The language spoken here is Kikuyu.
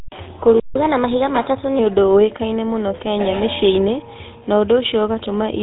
Kũruga na mahiga matatũ nĩ ũndũ ũĩkaine mũno Kenya mĩciĩ-inĩ, na ũndũ ũcio ũgatũma